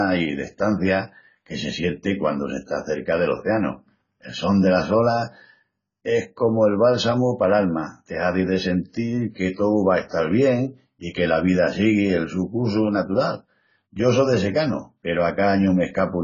i destancia que se sienti quandu s'está cerca del océanu. El son delas olas es comu el bálsamu pal alma, te hazi de sentil que tou va a estal bien i que la vida sigui el su cussu natural. Yo só de secanu peru a ca añu m'escapu